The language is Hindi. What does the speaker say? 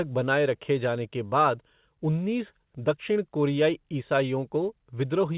बनाए रखे जाने के बाद उन्नीस दक्षिण कोरियाई ईसाइयों को विद्रोहियों